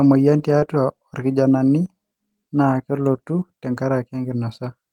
emoyian tiatua irkijanani naa kelotu tenkaraki enkinosa